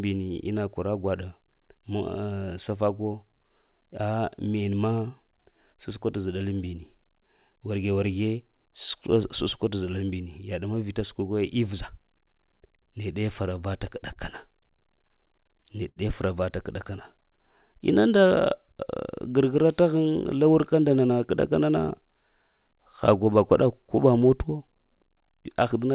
lambini ina kwara gwaɗa safak’ wo, ah min ma saskwa t zəɗalambini, warge warge s's saskwa t’ zəɗalambini. Yaɗ ma vita səkwa wo lvəza. Neɗe fara vata k’ ɗakana, neɗe fara vata k’ ɗakana. Inunda?? Gər-gra ta haŋ la wurka nda nana k’ ɗa kanana ha gwaɗa kɗa koɓa mota wo ahdəna